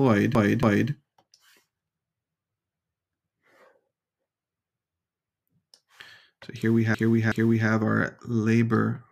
employed. So here we have our labor